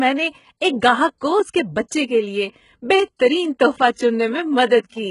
میں نے ایک گاہک کو اس کے بچے کے لیے بہترین تحفہ چننے میں مدد کی۔